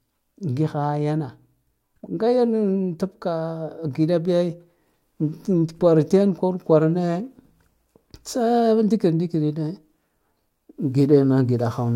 ngiha yane nga yan tib ka giɗa bi ai anta kwam tiyan kwaran kwaran tsa ndikira ndikiri ne gaɗo mana giɗahan